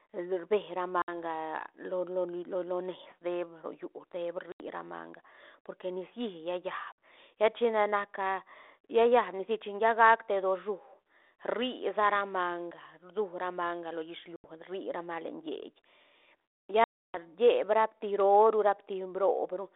rbe ra manga a lo- lo- lo- lones deeb rollü rri ra manga porque nicií lla llaab lla chine nac lla llaab nicií chin lla gaac te doshú rri sa ra manga rsu ra manga lo ghisliu rri ra na len lleit lla lleéd ra pti roo ru ra pti roob ru